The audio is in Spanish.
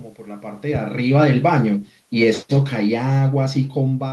como por la parte de arriba del baño y eso caía agua así con barro